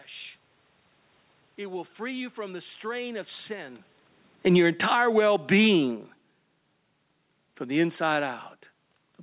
flesh. It will free you from the strain of sin and your entire well being from the inside out. It'll